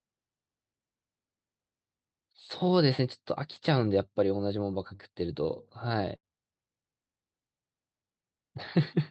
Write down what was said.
そうですね、ちょっと飽きちゃうんで、やっぱり同じもんばっか食ってると、はい。